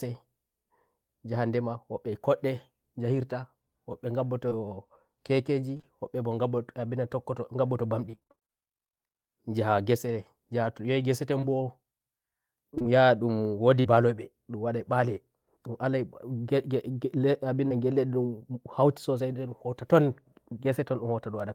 gesenjaha ndemwobbe e kodde yahirtawobbe ngabbo to kekejiwobbe mbo ngab to abinan tokkoto ngabbo ti mbamdinjaha ngese njaha to ndun yahi gese ton bhondun yaha ndun wodi mbalo bhendun wadai mbalendun alai " geg geg gelle" abinan gellendun hauti sosai nder hota ton gese ton ndun hota ndun wada